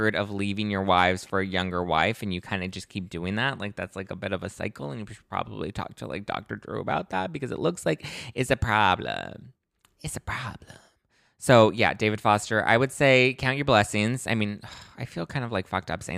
of leaving your wives for a younger wife and you kind of just keep doing that, like that's like a bit of a cycle. And you should probably talk to like Dr. Drew about that because it looks like it's a problem. It's a problem. So yeah, David Foster, I would say count your blessings. I mean, I feel kind of like fucked up saying